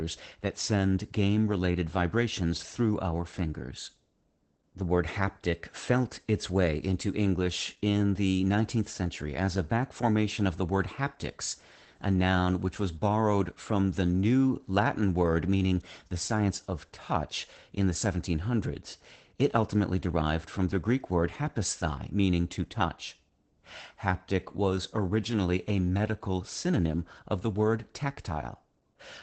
that send game related vibrations through our fingers. The word haptic felt its way into English in the 19th century as a back formation of the word haptics, a noun which was borrowed from the new Latin word meaning the science of touch in the 1700s. It ultimately derived from the Greek word haptesthai, meaning to touch. Haptic was originally a medical synonym of the word tactile.